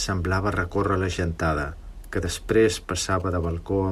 semblava recórrer la gentada, que després passava de balcó en